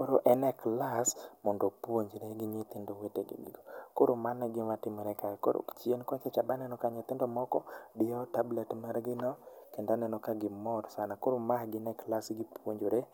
koro en e class mondo opuonjre gi nyithindo wetene, koro mano e gima timore kae ,koro chien kochacha be aneno ka nyithindo moko diyo tablet mar gi no kendo aneno ka gimor sana koro ma gin e class gipuonjore